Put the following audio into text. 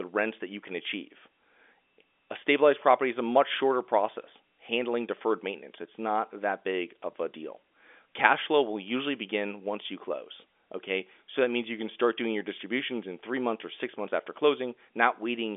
rents that you can achieve. A stabilized property is a much shorter process handling deferred maintenance. It's not that big of a deal. Cash flow will usually begin once you close. Okay, so that means you can start doing your distributions in three months or six months after closing, not waiting